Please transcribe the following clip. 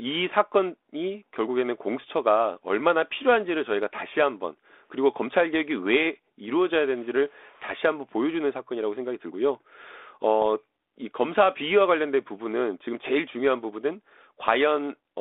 이 사건이 결국에는 공수처가 얼마나 필요한지를 저희가 다시 한번 그리고 검찰 개혁이 왜 이루어져야 되는지를 다시 한번 보여주는 사건이라고 생각이 들고요. 어, 이 검사 비위와 관련된 부분은 지금 제일 중요한 부분은 과연